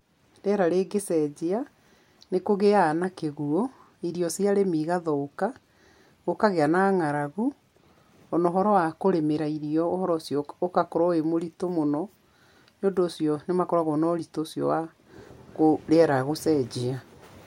Rĩera rĩngĩcenjia, nĩ kũgĩaga na kĩguũ, irio cia arĩmĩ ĩgathũka, gũkagĩa na ng'aragu, ona ũhoro wa kũrĩmĩra irio ũhoro ũcio ũgakorwo wĩ mũritũ mũno, nĩũndũ ũcio nĩ makoragwo na ũritũ ũcio wa rĩera gũcenjia.